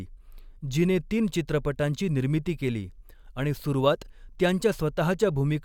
जिने तीन चित्रपटांची निर्मिती केली आणि सुरुवात त्यांच्या स्वतहाच्या भूमिका